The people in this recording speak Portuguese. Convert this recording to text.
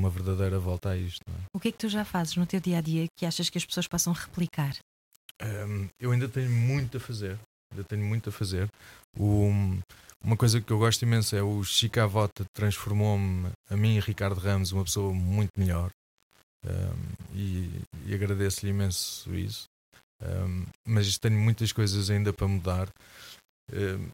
verdadeira volta a isto. É? O que é que tu já fazes no teu dia a dia que achas que as pessoas possam replicar? Um, eu ainda tenho muito a fazer, ainda tenho muito a fazer. uma coisa que eu gosto imenso é o Chicavota transformou-me a mim e Ricardo Ramos uma pessoa muito melhor um, e, e agradeço-lhe imenso isso. mas tenho muitas coisas ainda para mudar